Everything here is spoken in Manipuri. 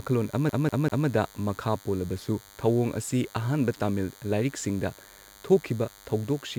ꯋꯥꯈꯜꯂꯣꯟ ꯑꯃꯗ ꯃꯈꯥ ꯄꯣꯜꯂꯕꯁꯨ, ꯊꯧꯑꯣꯡ ꯑꯁꯤ ꯑꯍꯥꯟꯕ ꯇꯥꯃꯤꯜ ꯂꯥꯏꯔꯤꯛꯁꯤꯡꯗ ꯊꯣꯛꯈꯤꯕ ꯊꯧꯗꯣꯛꯁꯤꯡ